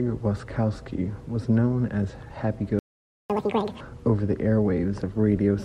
Roskowski was known as 'Happy-go-lucky-Greg' over the airwaves of Radio